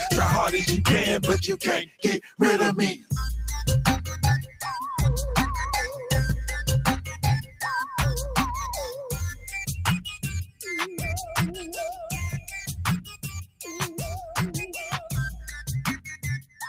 Try hard as you can, but you can't get rid of me